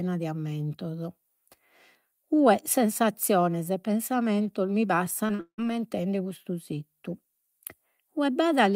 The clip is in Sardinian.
de ammentos, 'ue sensazziones e pensamentos, mi passan ammentende cussu situ. 'Ue b'at